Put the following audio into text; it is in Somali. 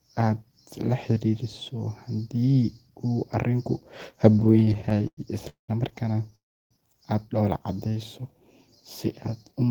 aad la xiriiriso haddii uu arrinku habboon yahay, isla markaana aad dhoola caddeyso si aad